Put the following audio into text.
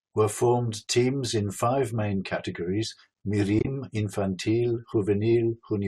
Were formed teams in five main categories: Mirim, Infantil, Juvenil,